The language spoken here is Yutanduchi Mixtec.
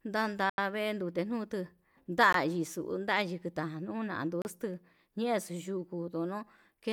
ndandavendo kutenutu ndayixu nakitanu, unanduxtu yexuu yukutu no'o